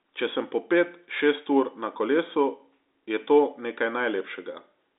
Če sem po pet, šest ur na kolesu, je to nekaj najlepšega.